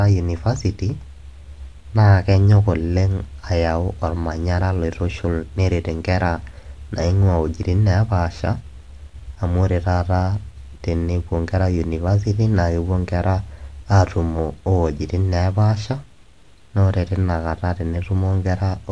university na kenyok oleng ayau ormanyara oitushul neret nkera naingua wuejitin naapasha amu ore taata tenepuo nkera university na kepuo nkera atumo owuejitin napaasha na ore tinakata tenetumo nkera